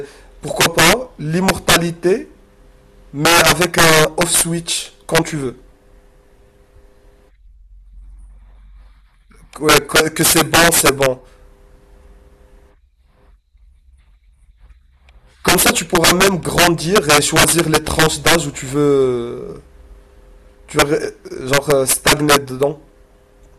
pourquoi pas l'immortalité, mais avec un off-switch quand tu veux. Ouais, que que c'est bon, c'est bon. Comme ça, tu pourras même grandir et choisir les tranches d'âge où tu veux, euh, tu veux, euh, genre, euh, stagner dedans.